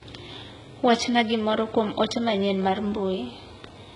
Wachna gimiro kuom ote manyien mar mbui.